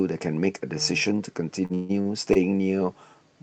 they can make a decision to continue staying near